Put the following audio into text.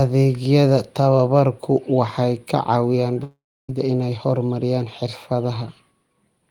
Adeegyada tababarku waxay ka caawiyaan inay horumariyaan xirfadaha.